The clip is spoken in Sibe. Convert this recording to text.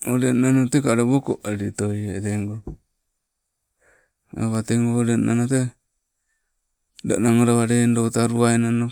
Oleng nano teka ule woko alitoie tego, awa teno oleng nano tee, la nang olowa ledotaluwanano,